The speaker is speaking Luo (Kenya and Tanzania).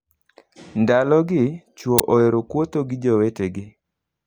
Ndalogi, chwo ohero kwotho gi jowetegi.